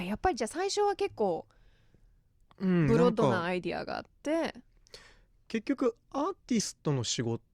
やっぱりじゃあ最初は結構ブロッドなアイディアがあって、うん、結局アーティストの仕事